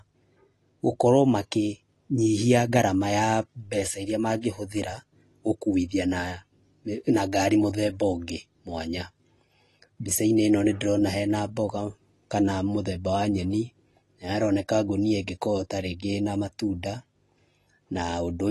gũkorwo makĩnyihia ngarama ya mbeca ĩria mangĩ hũthĩra gũkũithia na ngarĩ mũthemba ũngĩ mwanya, mbica-inĩ ĩno nĩ ndĩrona hena mbũga kana mũthemba wa nyeni nĩ haroneka hena ngũnĩa tarĩngĩ ĩngĩkorwo ĩna matunda na ũndũ